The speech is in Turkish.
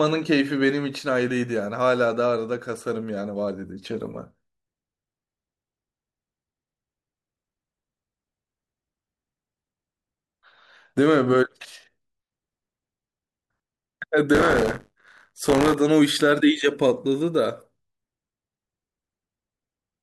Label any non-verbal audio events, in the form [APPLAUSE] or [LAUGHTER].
keyfi benim için ayrıydı yani. Hala da arada kasarım yani vadide karımı. Değil mi? Böyle, [LAUGHS] değil mi? Sonradan o işler de iyice patladı da.